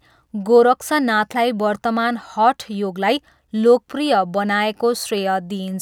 गोरक्षनाथलाई वर्तमान हठ योगलाई लोकप्रिय बनाएको श्रेय दिइन्छ।